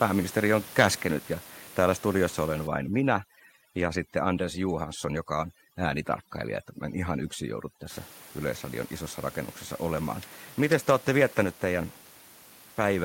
pääministeri on käskenyt. Ja täällä studiossa olen vain minä ja sitten Anders Johansson, joka on äänitarkkailija. Että en ihan yksi joudut tässä Yleisradion isossa rakennuksessa olemaan. Miten te olette viettänyt teidän päivää